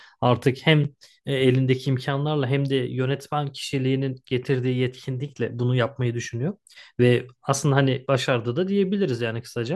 Artık hem e, elindeki imkanlarla hem de yönetmen kişiliğinin getirdiği yetkinlikle bunu yapmayı düşünüyor. Ve aslında hani başardı da diyebiliriz yani kısaca.